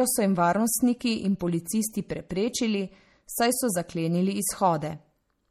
so jim varnostniki in policisti preprečili, saj so zaklenili izhode.